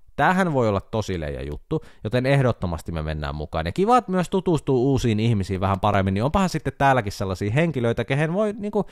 Tämähän voi olla tosi leija juttu, joten ehdottomasti me mennään mukaan. Ja kiva, että myös tutustuu uusiin ihmisiin vähän paremmin, niin onpahan sitten täälläkin sellaisia henkilöitä, kehen voi, niin kuin,